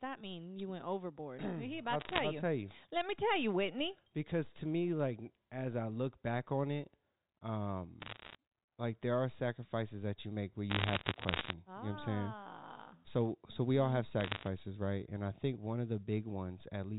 that mean? You went overboard. he about I'll, to tell I'll you. tell you. Let me tell you, Whitney. Because to me, like as I look back on it, um, like there are sacrifices that you make where you have to question. Ah. You know what I'm saying? Ah. So so we all have sacrifices, right? And I think one of the big ones, at least